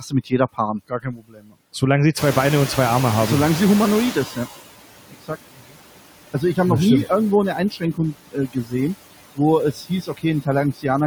Rasse mit jeder paaren. Gar kein Problem. Solange sie zwei Beine und zwei Arme haben. Solange sie humanoid ist, ja. Exakt. Mhm. Also ich habe noch nie irgendwo eine Einschränkung äh, gesehen, wo es hieß, okay, ein Talanxianer